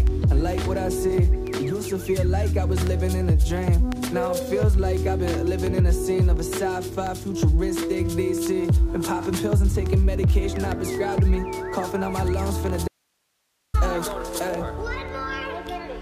and like what I see? It used to feel like I was living in a dream. Now it feels like I've been living in a scene of a sci-fi futuristic DC. Been popping pills and taking medication I prescribed to me. Coughing out my lungs, finna Ay, ay